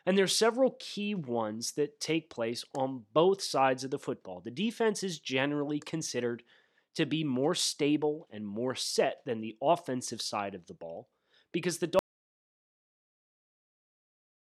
And there are several key ones that take place on both sides of the football. The defense is generally considered to be more stable and more set than the offensive side of the ball because the Dolphins established